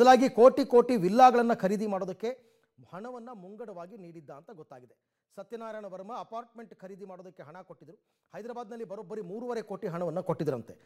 ಬದಲಾಗಿ ಕೋಟಿ ಕೋಟಿ ವಿಲ್ಲಾಗಳನ್ನು ಖರೀದಿ ಮಾಡೋದಕ್ಕೆ ಹಣವನ್ನು ಮುಂಗಡವಾಗಿ ನೀಡಿದ್ದ ಅಂತ ಗೊತ್ತಾಗಿದೆ ಸತ್ಯನಾರಾಯಣ ವರ್ಮ ಅಪಾರ್ಟ್ಮೆಂಟ್ ಖರೀದಿ ಮಾಡೋದಕ್ಕೆ ಹಣ ಕೊಟ್ಟಿದ್ದರು ಹೈದರಾಬಾದ್ನಲ್ಲಿ ಬರೋಬ್ಬರಿ ಮೂರುವರೆ ಕೋಟಿ ಹಣವನ್ನು ಕೊಟ್ಟಿದ್ದರಂತೆ